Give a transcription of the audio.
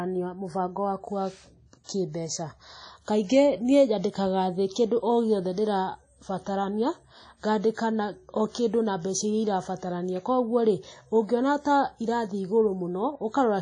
mũbango waku wa kĩmbeca? Kaingĩ, niĩ nyandĩkaga thĩ o kĩndũ o gĩothe ndĩrabatarania, ngaandĩka o kĩndũ na mbeca iria irabatarania. Kũoguo rĩ, ũngĩona ta irathiĩ igũrũ mũno, ũkarora